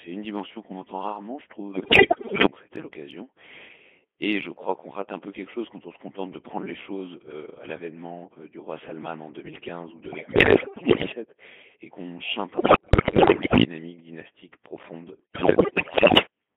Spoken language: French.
c'est une dimension qu'on entend rarement, je trouve, et que donc c'était l'occasion. Et je crois qu'on rate un peu quelque chose quand on se contente de prendre les choses euh, à l'avènement euh, du roi Salman en 2015 ou de MBS en 2017 et qu'on chante un peu les dynamiques dynastiques profondes derrière ça.